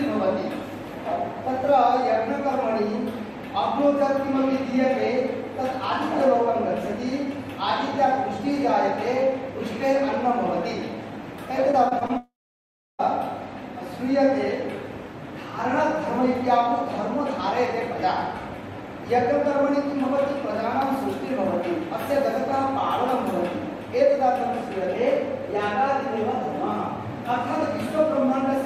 सृष्टिर्भवति तत्र यज्ञकर्मणि आत्मोच्चार किमपि दीयते आयते उष्णे अन्नं भवति एतदर्थं श्रूयते धारणधर्म इत्याहो धर्मो धारयते प्रजा यज्ञकर्मणि किं भवति प्रजानां सृष्टिः भवति अस्य जगतः पालनं भवति एतदर्थं श्रूयते यागादिमेव धर्मः अर्थात् विश्वब्रह्माण्डस्य